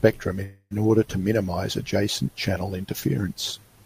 spectrum in order to minimize adjacent-channel interference.